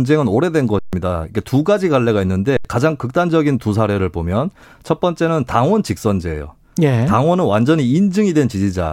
논쟁은 오래된 것입니다. 그러니까 두 가지 갈래가 있는데 가장 극단적인 두 사례를 보면 첫 번째는 당원 직선제예요. 예. 당원은 완전히 인증이 된 지지자인